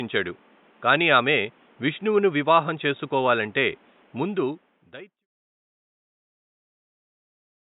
కానీ ఆమె విష్ణువును వివాహం చేసుకోవాలంటే ముందు దైత్యుడు శంఖచూడను వివాహం